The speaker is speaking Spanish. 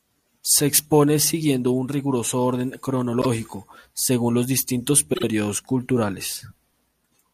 Se expone siguiendo un riguroso orden cronológico, según los distintos periodos culturales.